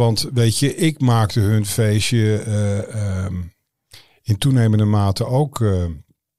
want weet je, ik maakte hun feestje eh, ehm, in toenemende mate ook eh,